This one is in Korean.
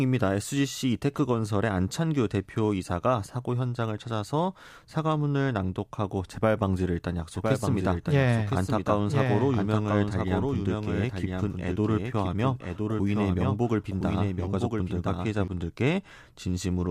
SGC 이테크 건설의 안찬규 대표이사가 사고 현장을 찾아서 사과문을 낭독하고 재발 방지를 일단 약속했습니다. 예. 안타까운 사고로 유명을 달리한 분들께 깊은 애도를 표하며 고인의 명복을 빈다. 유가족분들과 피해자분들께 진심으로